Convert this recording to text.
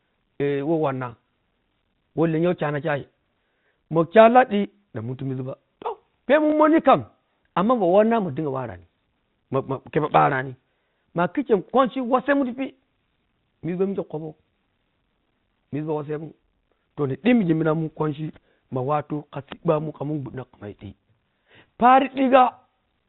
who wanna ko lenya who khana-khai ma kha lanɗi ɗan munti mizba toh, pepmun monni kam amma ma wanna mu dinga warani ma mah khepɓanani. a kikkei kwacha wassemun tipi mizɓa mikkei koɓou mizɓa wassemun toh ni dimmigi miyamun kwacha ma watu ka siɓɓamun ka minguɗɗina kammayi ɗhi pari ɗhiga,